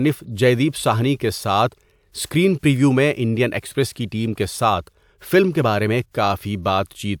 جیدیپ ساہنی کے ساتھ اسکرین پر یویو میں انڈین ایکسپریس کی ٹیم کے ساتھ فلم کے بارے میں کافی بات چیت